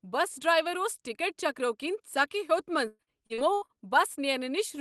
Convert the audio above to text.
بس driver اوس ticket چیکرو كِنۍ ژکھِ ہوٚت منز یِمو بس نیرنہٕ نشہِ